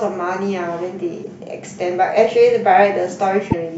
of money ah then they extend but actually the by right the story should already